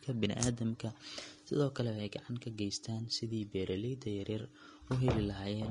bini'aadamka sidoo kale waxay gacan ka geystaan sidii beeralayda yaryar u heli lahaayeen